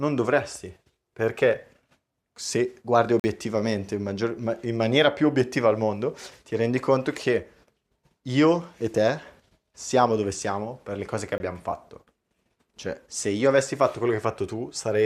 non dovresti. Perché se guardi obiettivamente, in, maggior, in, maniera più obiettiva al mondo, ti rendi conto che io e te siamo dove siamo per le cose che abbiamo fatto. Cioè, se io avessi fatto quello che hai fatto tu, sarei